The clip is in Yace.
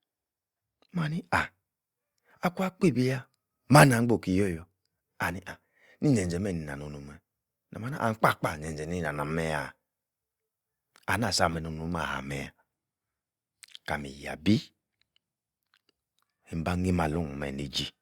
mah-ni-aah akuan kpeibi-yah, mah-na-kpun ki-yor-yor? ani aah, ni-zen-ze meh-nina-no-nu meh namah-ni. lim-kpah-kpah zen-ze ninah-nam-meh-yah? ah-nah-sah-me no-nuh-mah-haa meh-yab, Kami-Yabi imba-nyi-malo'rn meh neijei,